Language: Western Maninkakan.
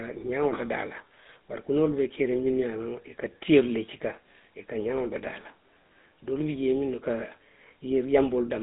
ňeŋo dadaa a la. Bari kunoolu le be keeriŋ minnu ye a loŋ i ka tiolu le cika i ka ňeŋo dadaa a la. Doolu bi jee minnu ka yiri janboolu